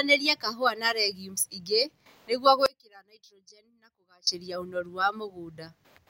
Handanĩrĩa kahũa na regiumu ingĩ nĩguo kũgacĩria ũnoru wa mũgũnda